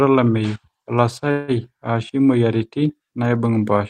olameyu, olasai aashu imweyiaritin naaibung impoosho